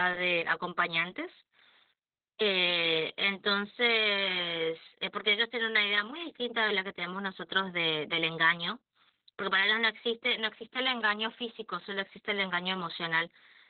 de acompañantes. Eh, entonces, eh, porque ellos tienen una idea muy distinta de la que tenemos nosotros de, del engaño, porque para ellos no existe, no existe el engaño físico, solo existe el engaño emocional.